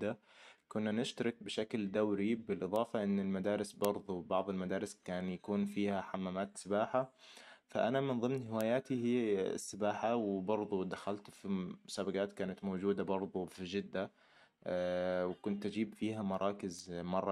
كنا نشترك بشكل دوري بالإضافة ان المدارس برضو بعض المدارس كان يكون فيها حمامات سباحة. فأنا من ضمن هواياتي هي السباحة وبرضو دخلت في مسابقات كانت موجودة برضو في جدة. وكنت اجيب فيها مراكز مرة